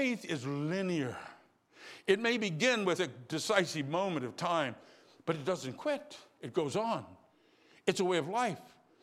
faith is linear. It may begin with a decisive moment of time, but it doesn't quit. It goes on. It's a way of life.